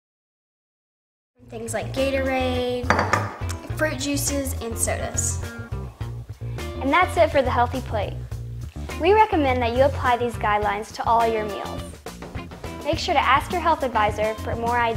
um, but we do want to stay away from things like Gatorade, fruit juices, and sodas. And that's it for the healthy plate. We recommend that you apply these guidelines to all your meals. Make sure to ask your health advisor for more